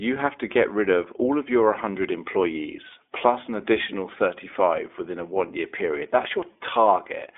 you have to get rid of all of your 100 employees plus an additional 35 within a one year period. That's your target.